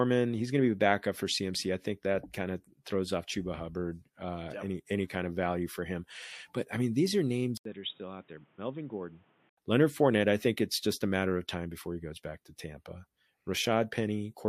Foreman, he's gonna be a backup for CMC. I think that kind of throws off Chuba Hubbard, uh, yep. any any kind of value for him. But I mean, these are names that are still out there. Melvin Gordon, Leonard Fournette, I think it's just a matter of time before he goes back to Tampa. Rashaad Penny,